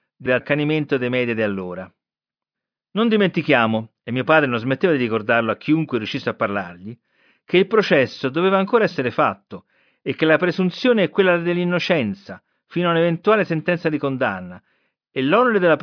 dell'accanimento dei media di allora. Non dimentichiamo, e mio padre non smetteva di ricordarlo a chiunque riuscisse a parlargli, che il processo doveva ancora essere fatto e che la presunzione è quella dell'innocenza fino a un'eventuale sentenza di condanna e l'onere della